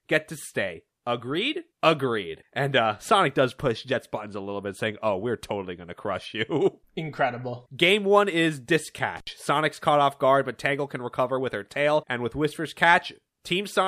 get to stay. Agreed? Agreed. And uh, Sonic does push Jet's buttons a little bit, saying, Oh, we're totally going to crush you. Incredible. Game one is Discatch. Sonic's caught off guard, but Tangle can recover with her tail, and with Whisper's catch, Team Sonic